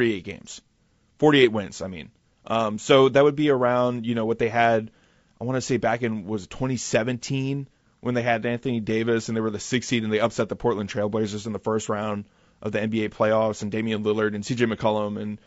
48 games, 48 wins. I mean, um, so that would be around, you know, what they had. I want to say back in was 2017 when they had Anthony Davis and they were the sixth seed and they upset the Portland Trailblazers in the first round of the NBA playoffs and Damian Lillard and CJ McCollum and